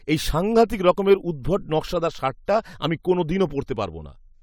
এই সাঙ্ঘাতিক রকমের উদ্ভট নকশাদার শার্টটা আমি কোনওদিনও পরতে পারবো না।